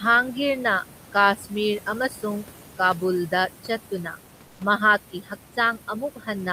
ꯖꯍꯥꯡꯒꯤꯔꯅ ꯀꯥꯁꯃꯤꯔ ꯑꯃꯁꯨꯡ ꯀꯥꯕꯨꯜꯗ ꯆꯠꯇꯨꯅ ꯃꯍꯥꯛꯀꯤ ꯍꯛꯆꯥꯡ ꯑꯃꯨꯛ ꯍꯟꯅ